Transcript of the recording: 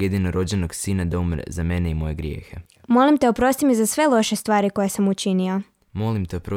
jedinorođenog sina da umre za mene i moje grijehe. Molim te oprosti mi za sve loše stvari koje sam učinio. Molim te oprosti